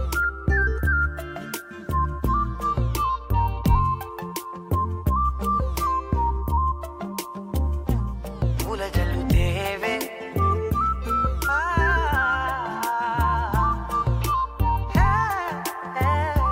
పూల